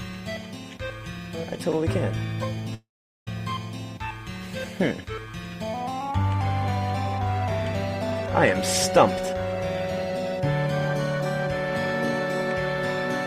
I totally can. Hmm. I am stumped.